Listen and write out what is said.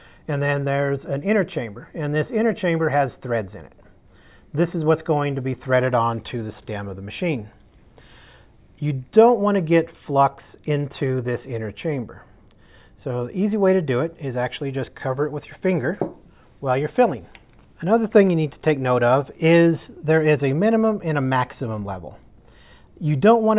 and then there's an inner chamber. And this inner chamber has threads in it. This is what's going to be threaded onto the stem of the machine. You don't want to get flux into this inner chamber. So the easy way to do it is actually just cover it with your finger while you're filling. Another thing you need to take note of is there is a minimum and a maximum level. You don't want